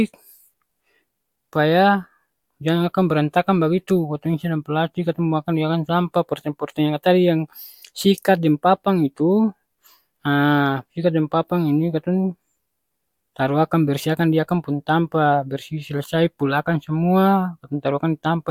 supaya jang akang berantakan bagitu. Katong isi dalam plastik, katong buang akang di akang tampa, porteng-porteng yang tadi yang sikat deng papang itu haa sikat deng papang ini katong taru akang bersih akang di akang pung tampa. Bersih selesai pul akang samua, katong taru akang di tampa,